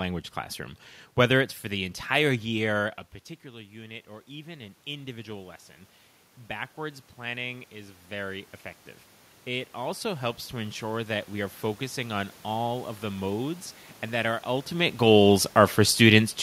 language classroom, whether it's for the entire year, a particular unit, or even an individual lesson. Backwards planning is very effective. It also helps to ensure that we are focusing on all of the modes and that our ultimate goals are for students to